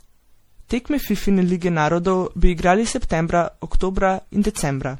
Tekme Fifine lige narodov bi igrali septembra, oktobra in decembra.